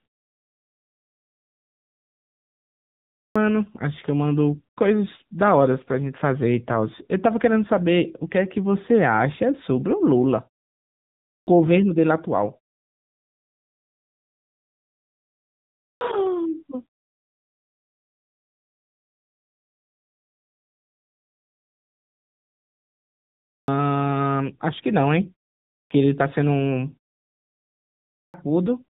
mano, acho que eu mando coisas da hora pra gente fazer e tal. Eu tava querendo saber o que é que você acha sobre o Lula, governo dele atual. Ah, acho que não, hein? que ele tá sendo um tabacudo,